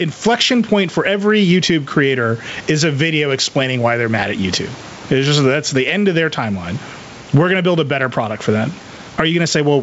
inflection point for every YouTube creator is a video explaining why they're mad at YouTube. It's just that's the end of their timeline. We're going to build a better product for them. Are you going to say, "Well,